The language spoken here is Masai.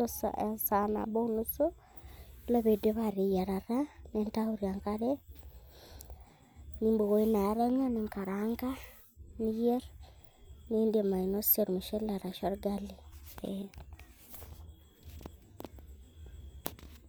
esaa nabo onusu, ore peidip aateyierata nintayu tenkare nimbukoo ina are enye ninkaraanka niyierr nindim ainosie olmushele arashu olgali.